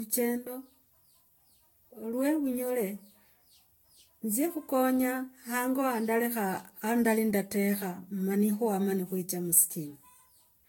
muluchendo iwo evunyole, nzie khukonya hango wandalekha, ha ndali ndatekha mani ni khuama ni kwicha muscheme.